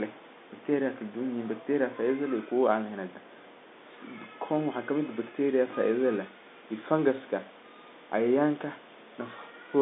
leh bacteria kow waxaa ka miid ah fungicide ka cayayanka